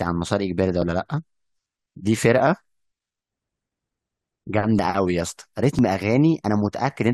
عن مسار اجباري ده ولا لا دي فرقه جامده قوي يا اسطى رتم اغاني انا متاكد انت